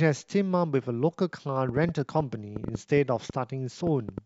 has teamed up with a local car rental company instead of starting its own